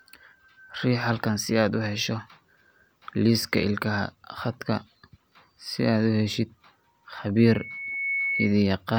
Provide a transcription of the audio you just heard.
Riix halkan si aad u hesho liiska ilaha khadka si aad u heshid khabiir hidde-yaqaan